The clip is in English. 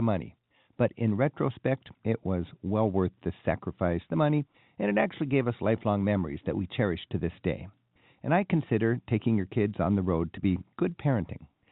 of money. But in retrospect, it was well worth the sacrifice, the money, and it actually gave us lifelong memories that we cherish to this day. And I consider taking your kids on the road to be good parenting.